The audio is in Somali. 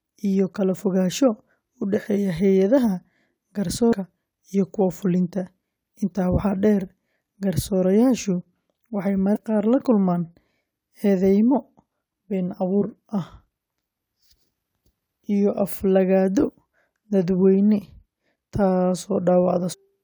iyo kala fogaansho u dhaxeeya hay’adaha garsoorka iyo kuwa fulinta. Intaa waxaa dheer, garsoorayaashu waxay mararka qaar la kulmaan eedeymo been abuur ah iyo aflagaado dadweyne taasoo dhaawacda